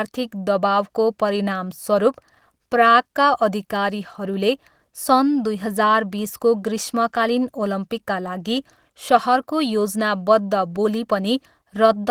आर्थिक दबाउको परिणामस्वरूप प्रागका अधिकारीहरूले सन् दुई हजार बिसको ग्रीष्मकालीन ओलम्पिकका लागि सहरको योजनाबद्ध बोली पनि रद्द